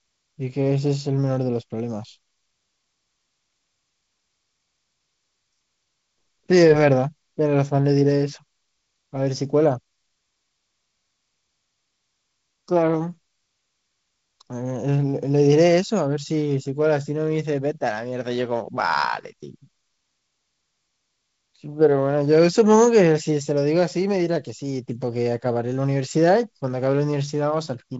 y que ese es el menor de los problemas. Sí, es verdad, tiene razón, le diré eso. A ver si cuela. Claro, a ver, le le diré eso, a ver si, si cuela. Si no me dice, vete a la mierda, yo como, vale, tío. Sí, Pero bueno, yo supongo que si se lo digo así, me dirá que sí, tipo que acabaré la universidad y cuando acabe la universidad vamos al cine.